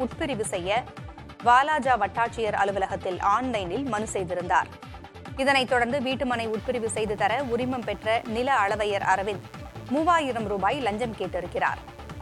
உட்பிரிவு செய்ய வாலாஜா வட்டாட்சியர் அலுவலகத்தில் ஆன்லைனில் மனு செய்திருந்தார் இதனைத் தொடர்ந்து வீட்டுமனை உட்பிரிவு செய்து தர உரிமம் பெற்ற நில அளவையர் அரவிந்த் மூவாயிரம் ரூபாய் லஞ்சம் கேட்டிருக்கிறார்